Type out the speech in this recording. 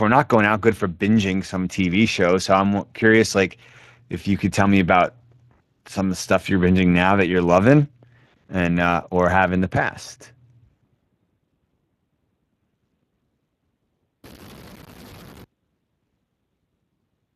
we're not going out, good for binging some TV show. So I'm curious, like, if you could tell me about some of the stuff you're binging now that you're loving and uh or have in the past.